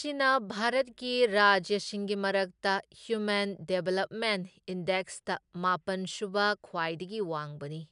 ꯃꯁꯤꯅ ꯚꯥꯔꯠꯀꯤ ꯔꯥꯖ꯭ꯌꯁꯤꯡꯒꯤ ꯃꯔꯛꯇ ꯍ꯭ꯌꯨꯃꯦꯟ ꯗꯦꯕꯂꯞꯃꯦꯟꯠ ꯏꯟꯗꯦꯛꯁꯇ ꯃꯥꯄꯟ ꯁꯨꯕ ꯈ꯭ꯋꯥꯏꯗꯒꯤ ꯋꯥꯡꯕꯅꯤ꯫